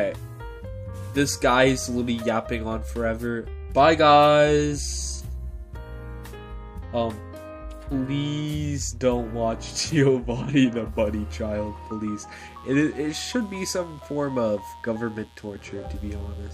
This guy is literally yapping on forever. Bye, guys. Um, please don't watch Giovanni the Bunny Child, please. It, it should be some form of government torture, to be honest.